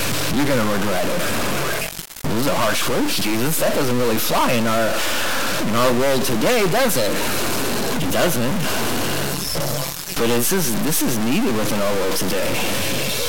you're going to regret it. Those are harsh words, Jesus. That doesn't really fly in our in our world today, does it? It doesn't. But this is this is needed within our world today.